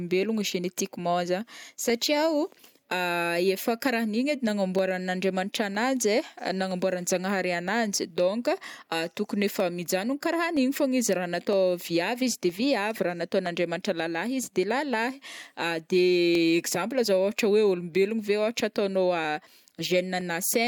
ôlombelogno génétiquement zagny satria o efa karaha an'igny edy nagnamboaran'Andriamanitra ananjy ai nagnamboaran-jagnahary ananjy donc tokony efa mijanogno karaha an'igny fogna izy, raha natao viavy izy de viavy, raha nataon'Andriamanitra lalahy izy de lalahy, de exemple zao ohatra hoe ôlombelogno ve ataonao gène ana singe